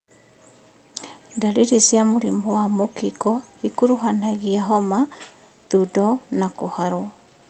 Ndariri cia mũrimũ wa mũkingo ikuruhanagia homa, thundo na kũharwo